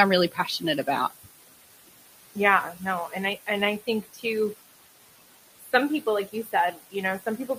I'm really passionate about. Yeah, no, and I and I think too. Some people, like you said, you know, some people didn't